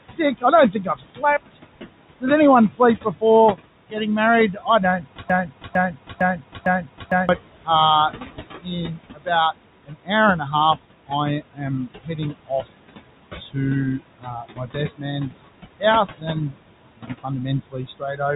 sick. I don't think I've slept. Does anyone sleep before getting married? I don't. what. Uh, in about an hour and a half, I am heading off to uh, my best man's house and and fundamentally straight over